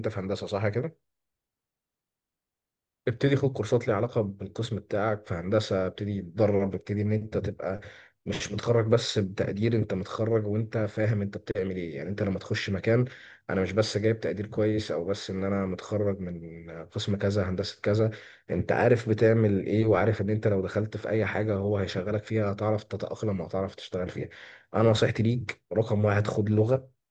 انت في هندسة صح كده ابتدي خد كورسات ليها علاقة بالقسم بتاعك في هندسة ابتدي تدرب ابتدي ان انت تبقى مش متخرج بس بتقدير انت متخرج وانت فاهم انت بتعمل ايه يعني انت لما تخش مكان انا مش بس جايب تقدير كويس او بس ان انا متخرج من قسم كذا هندسة كذا انت عارف بتعمل ايه وعارف ان انت لو دخلت في اي حاجة هو هيشغلك فيها هتعرف تتأقلم وهتعرف تشتغل فيها انا نصيحتي ليك رقم واحد خد لغة